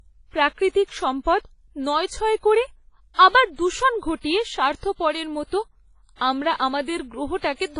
প্রাকৃতিক সম্পদ নয়ছয় করে আবার দূষণ ঘটিয়ে স্বার্থপরের মতো আমরা আমাদের গ্রহটাকে